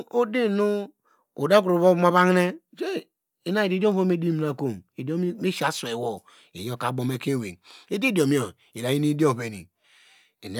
odinu mu mava hine, inadu idiom vene midimina kom nu misise aswei wo iyoka abom ekein ewei ide idiom yo ida yen idiom veni,